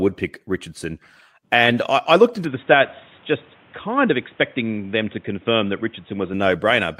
would pick Richardson. And I, I, looked into the stats just kind of expecting them to confirm that Richardson was a no brainer.